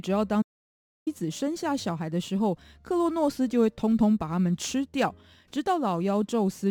只要当子生下小孩的时候，克洛诺斯就会通通把他们吃掉。直到老妖宙斯